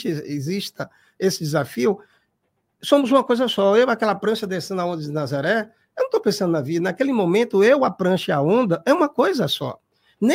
exista esse desafio, somos uma coisa só. Eu, aquela prancha descendo a onda de Nazaré, eu não estou pensando na vida. Naquele momento, eu, a prancha e a onda, é uma coisa só. Nesse